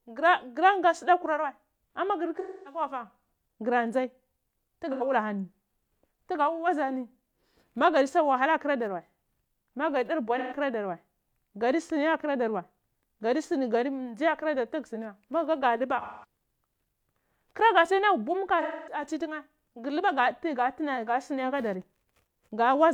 Gra-ga nga sda kurar wa ama magu witi wai fah granzai tuga wul ahonuni tugu wul waziyarni maganir shan wahala n ata hurador diva maga dar bwoni kuro dar wai gadi suni atu kradar wai gadi suni gadi nzi ata kradar wa ko mapurga luba kra go asi naghe bum ani tsi tuna guluba ga pwi ga suni akadari gaho wa